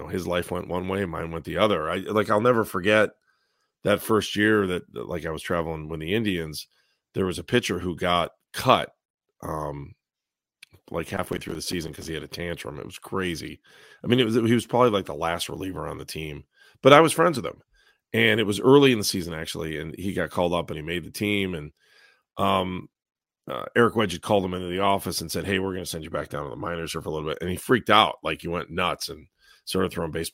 his life went one way, mine went the other." I like I'll never forget that first year that like I was traveling with the Indians. There was a pitcher who got cut, um, like halfway through the season because he had a tantrum. It was crazy. I mean, it was he was probably like the last reliever on the team, but I was friends with him, and it was early in the season actually, and he got called up and he made the team and um uh, Eric Wedge had called him into the office and said, "Hey, we're going to send you back down to the minors here for a little bit," and he freaked out, like he went nuts and started throwing baseball